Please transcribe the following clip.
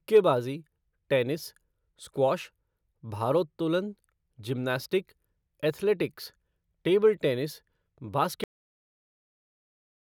मुक्केबाजी, tennis, squash, भारोत्तोलन, gymnastic, athletics, table tennis, basketball,